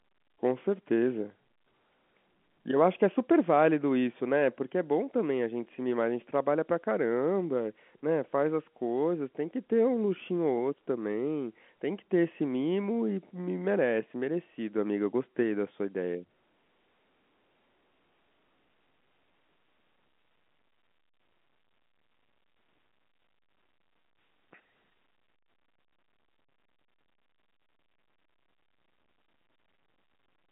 com certeza. E eu acho que é super válido isso, né? Porque é bom também a gente se mimar, a gente trabalha pra caramba, né? Faz as coisas, tem que ter um luxinho ou outro também, tem que ter esse mimo e me merece, merecido, amiga. Eu gostei da sua ideia.